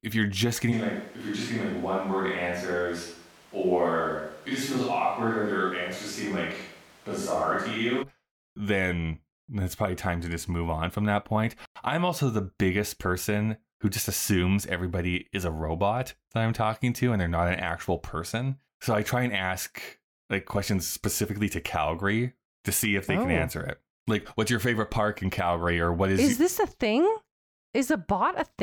if you're just getting like if you're just getting like one word answers or it just feels awkward or their answers seem like bizarre to you, then it's probably time to just move on from that point. I'm also the biggest person who just assumes everybody is a robot that I'm talking to and they're not an actual person. So I try and ask like questions specifically to Calgary to see if they oh. can answer it. Like, what's your favorite park in Calgary or what is Is you- this a thing? Is a bot a